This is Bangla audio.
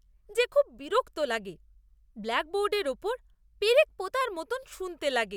যে খুব বিরক্ত লাগে; ব্ল্যাকবোর্ডের ওপর পেরেক পোঁতার মতন শুনতে লাগে!